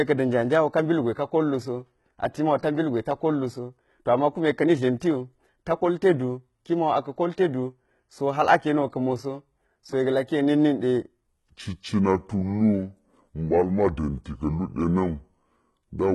ka̱ da̱n nja nja go kabi lugwe ka kollu so atimawu tambi lugwe ta kollu so. To ama kuma kani dlentiwu ta kol tedu ki mawu aka̱ koltedu so hal aka̱ yeniwo ka̱ moso so yek laki na̱k ninɗ ciccina tullu wu ma̱ bal ma da̱nti ka̱lu dena̱m